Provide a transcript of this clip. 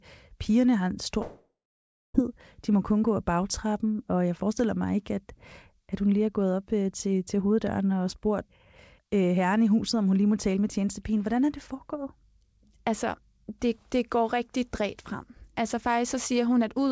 pigerne har stort fritid. De må kun gå af bagtrappen, og jeg forestiller mig ikke, at, at hun lige er gået op øh, til, til hoveddøren og spurgt øh, herren i huset, om hun lige må tale med tjenestepigen. Hvordan er det foregået? Altså, det, det går rigtig dræt frem. Altså faktisk så siger hun, at